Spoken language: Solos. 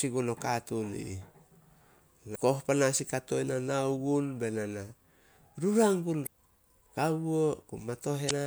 gun o katun i ih." Koh panas i kato na na, nao gun be na na rura gun kawo, ko matohan na,